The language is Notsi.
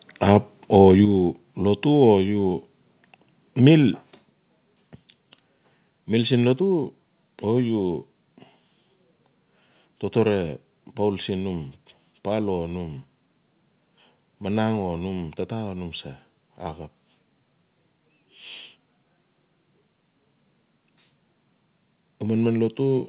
ap o u lotu o u mil siin lotu u totore poul siin num pal, o num mangan o num tata o num sa axap. U manman lotu